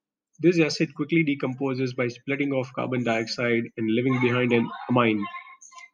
This acid quickly decomposes by splitting off carbon dioxide and leaving behind an amine.